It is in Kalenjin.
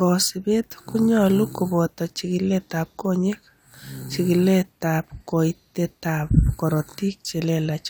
Kosibet konyolu koboto chikiletab konyek, chikiletab koitetab korotik chelelach